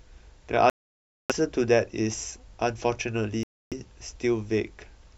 the answer to that is unfortunately still vague